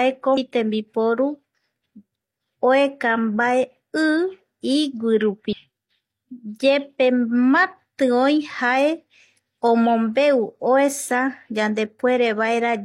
jaeko tembiporu, oeka mbae i iguirupi yepe máti oï jae omombeu oesa yande puerevaera